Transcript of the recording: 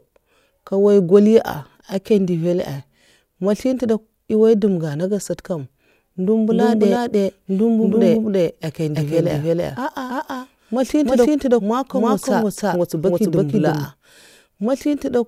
nkè nwoya gwaliyan' a nkè ntèvala mazlinta'dèkwa nagasata kam ndo mbèla ndè, ndo mbèla'ngwa kabidè? Ah ah mazlinta dè kwa' man nga ngètsa sa nkè ngwots baki ndèmgaya mbaèla a ah maslayin'ntè dè